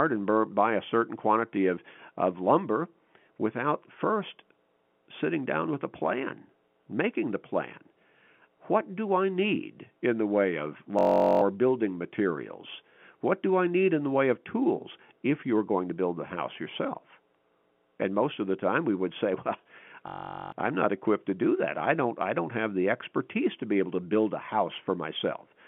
and buy a certain quantity of, of lumber without first sitting down with a plan, making the plan what do I need in the way of lumber or building materials? What do I need in the way of tools if you're going to build the house yourself? And most of the time we would say, well, I'm not equipped to do that. I don't, I don't have the expertise to be able to build a house for myself.